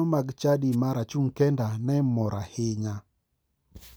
mag chadi mar achung' kenda ne mor ahinya.